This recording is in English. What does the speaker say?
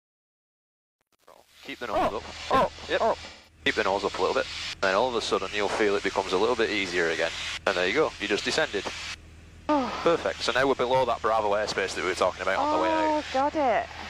Push, push the throttle. Push the throttle. Keep the nose oh, up. Up. Oh, up. Yep. Up. Keep the nose up a little bit. Then all of a sudden you'll feel it becomes a little bit easier again. And there you go. You just descended. Perfect, so now we're below that Bravo airspace that we were talking about oh, on the way oh, out. Oh, got it.